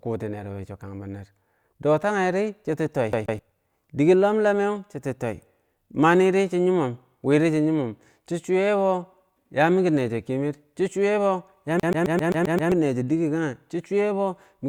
kutinerowi chi kang bo ner do tage ri chiki toi, dike lomlomew chiki toi maniri chin yimom wiri chin yimom, chi swer yebo don mikinerso kemer chi swer yea bo don dige kage che chiswer